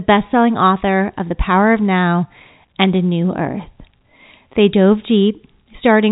best-selling author of The Power of Now and A New Earth. They dove deep starting